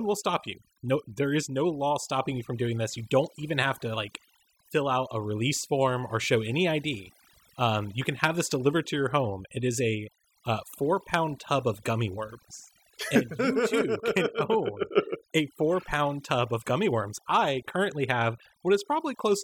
will stop you. No, there is no law stopping you from doing this. You don't even have to like fill out a release form or show any ID. Um, you can have this delivered to your home. It is a uh, four pound tub of gummy worms and you too can own a four pound tub of gummy worms. I currently have what is probably close